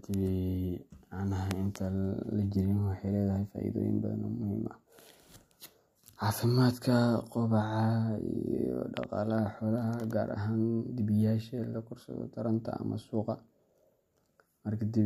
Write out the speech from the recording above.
dibi canaha inta aan la jarin waxay leedahay faa’iidooyin badan oo muhiim u ah caafimaadka, kobaca iyo dhaqaalaha xoolaha, gaar ahaan dibiyaasha loo korsado taranta ama suuqa. Marka dibi